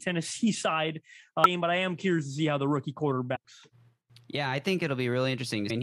Tennessee side uh, game, but I am curious to see how the rookie quarterback looks. Yeah, I think it'll be really interesting to mean,